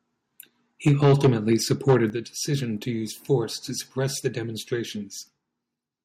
He ultimately supported the decision to use force to suppress the demonstrations.